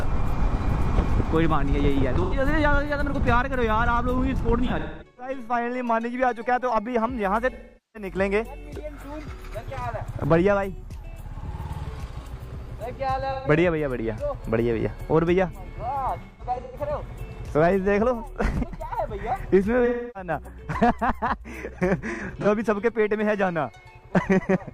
कोई डिमांड नहीं है यही है तो वैसे ज़्यादा से ज़्यादा मेरे को प्यार करो यार आप लोगों की सपोर्ट नहीं आ रही है तो फाइनली मानी जी भी आ चुका है तो अभी हम यहाँ से निकलेंगे बढ़िया भाई बढ़िया भैया बढ़िया बढ़िया भैया और भैया देख रहे हो तो सवाइज देख लो भैया इसमें जो अभी सबके पेट में है जाना